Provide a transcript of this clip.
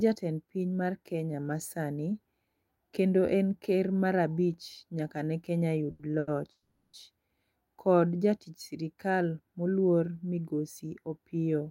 jatend piny mar kenya masani kendo en ker mar abich nyaka ne kenya yud loch kd ja tich sirikal moluor migosi opiyo